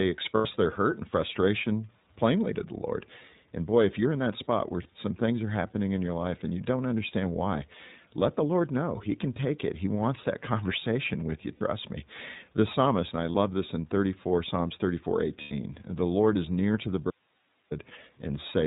express their hurt and frustration plainly to the Lord. And boy, if you're in that spot where some things are happening in your life and you don't understand why, let the Lord know. He can take it. He wants that conversation with you, trust me. The psalmist, and I love this in 34, Psalms 34, 18, the Lord is near to the brokenhearted and saves